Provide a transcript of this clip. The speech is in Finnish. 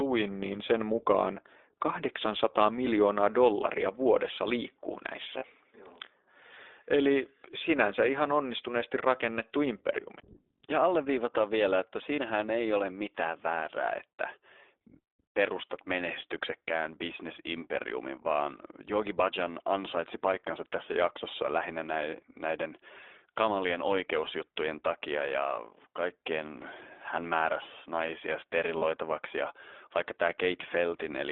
luin, niin sen mukaan – 800 miljoonaa dollaria vuodessa liikkuu näissä. Eli sinänsä ihan onnistuneesti rakennettu imperiumi. Ja alleviivataan vielä, että siinähän ei ole mitään väärää, että perustat menestyksekkään bisnesimperiumin, vaan Yogi Bajan ansaitsi paikkansa tässä jaksossa lähinnä näiden kamalien oikeusjuttujen takia ja kaikkien hän määräsi naisia steriloitavaksi ja vaikka tämä Kate Feltin eli